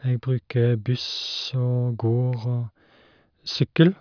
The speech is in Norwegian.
Jeg bruker buss og går og sykkel.